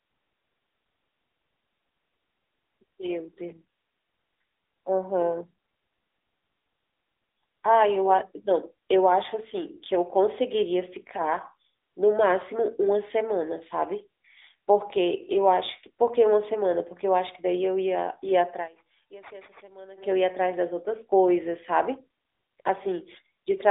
Meu Deus. Aham. Ah, eu, a- não, eu acho assim que eu conseguiria ficar no máximo uma semana, sabe? Porque eu acho que, porque uma semana, porque eu acho que daí eu ia ia atrás. Ia ser essa semana que eu ia atrás das outras coisas, sabe? Assim, de